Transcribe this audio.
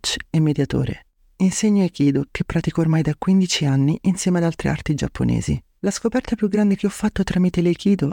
e mediatore. Insegno Aikido, che pratico ormai da 15 anni insieme ad altre arti giapponesi. La scoperta più grande che ho fatto tramite l'Aikido